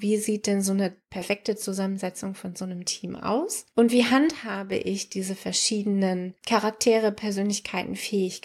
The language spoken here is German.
wie sieht denn so eine perfekte Zusammensetzung von so einem Team aus und wie handhabe ich diese verschiedenen Charaktere, Persönlichkeiten, Fähigkeiten.